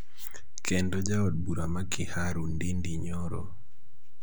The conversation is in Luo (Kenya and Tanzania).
kendo ja od bura ma Kiharu Ndindi Nyoro